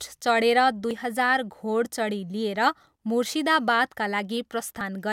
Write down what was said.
चढेर दुई हजार घोडचढी लिएर मुर्सिदाबादका लागि प्रस्थान